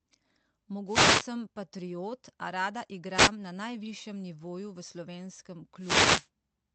Mogoče sem patriot, a rada igram na najvišjem nivoju v slovenskem klubu.